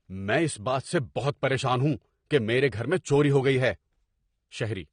میں اس بات سے بہت پریشان ہوں کہ میرے گھر میں چوری ہو گئی ہے۔ (شہری)